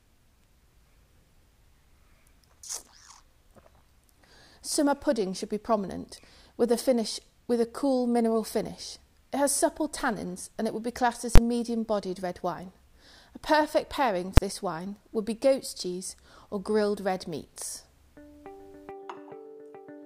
summer pudding should be prominent with a finish with a cool mineral finish. It has supple tannins and it would be classed as a medium-bodied red wine. A perfect pairing for this wine would be goat's cheese or grilled red meats.